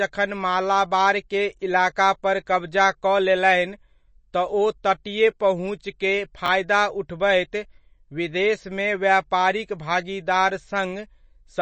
जखन मालाबार के इलाका पर कब्जा कऽ लेलनि, तऽ ओ तटीय पहुँच के फायदा उठबैत विदेशमे व्यापारिक भागीदार सङ्ग